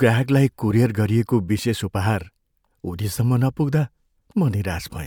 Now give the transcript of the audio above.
ग्राहकलाई कुरियर गरिएको विशेष उपहार उनीसम्म नपुग्दा म निराश भएँ।